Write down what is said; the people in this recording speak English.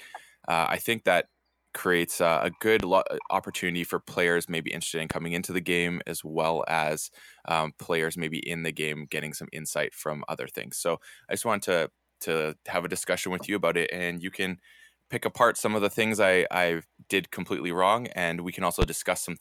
Uh, I think that creates uh, a good lo- uh, opportunity for players maybe interested in coming into the game, as well as um, players maybe in the game getting some insight from other things. So I just wanted to to have a discussion with you about it, and you can pick apart some of the things I, I did completely wrong, and we can also discuss some